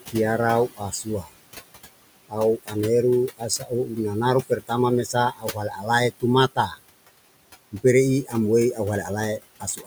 piarau asua au aneru asa'u unanaru pertama me sa au halae alae tumata umperei iamwei awalalae asua